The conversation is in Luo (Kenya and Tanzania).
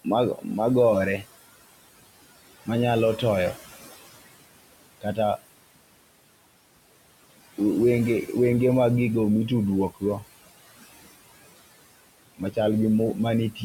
ma magore manyalo toyo kata wenge wenge magigo mitudruok go machal gi manitie